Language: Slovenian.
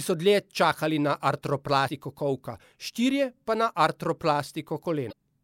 so dlje čakali na artroplastiko kolka, štirje pa na artroplastiko kolena.